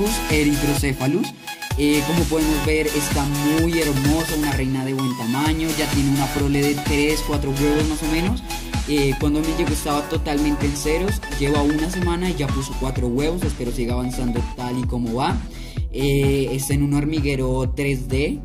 erythrocephalus. Eh, como podemos ver está muy hermosa, una reina de buen tamaño, ya tiene una prole de 3, 4 huevos más o menos. Eh, cuando me llegó estaba totalmente en ceros, lleva una semana y ya puso 4 huevos, espero siga avanzando tal y como va. Eh, está en un hormiguero 3D